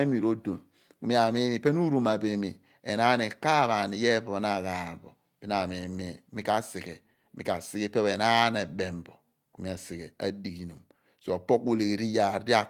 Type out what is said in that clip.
iimi rodon ku mi amiin mo ipe na uuroma bo imi enaan i/kaaph ani bin na ka miin ni mo mi/ka sighe loor esi di ipe enaan eghaaph bo hua di mi k'asighe. Ku mi adighinom opo ku olegnen iyaar di